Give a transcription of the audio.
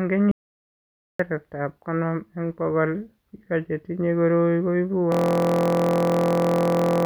Eng' kesishek kebertab konom eng' bokol, biko che tinye koroi koipu